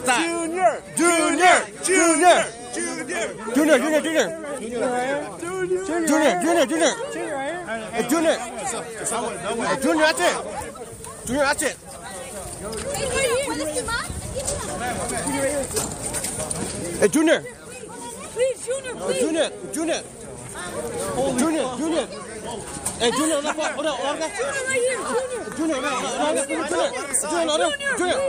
start. Junior. Junior. Junior. Junior. Junior. Junior. Junior. Junior. Junior. Junior. Junior. Hey, Junior. Hey, Junior, that's it. Junior, that's it. Hey, Junior. Please, Junior, please. Junior. Junior. Junior. Junior. Hey, Junior, look, hold on, hold on. Junior, right here, Junior. Junior, no, no, no, Junior, Junior, Junior. Junior,